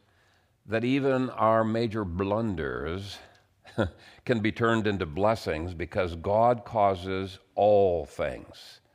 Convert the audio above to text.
that even our major blunders can be turned into blessings because God causes all things